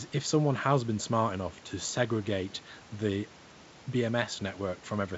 if someone has been smart enough to segregate the BMS network from everything